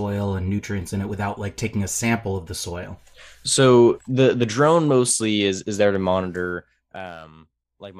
soil and nutrients in it without like taking a sample of the soil? So the the drone mostly is is there to monitor um like